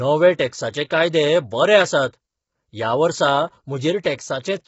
नवे टॅक्साचें कायदे बरे आसात! ह्या वर्सा म्हजेर टॅक्साचें